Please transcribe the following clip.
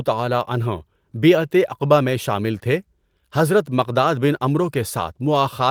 تعالیٰ عنہ بیعتِ عقبہ میں شامل تھے، حضرت مقداد بن عَمرو کے ساتھ مؤاخات